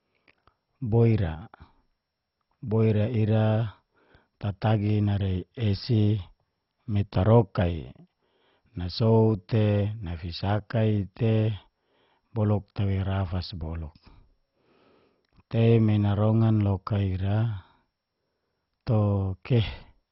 Boi ra, boi ra ira le tatagi nerei esi me teroka i nasow te, nafisaka i te, bolok tawei rafas boluk. Tei namei narrongan loka ira to keh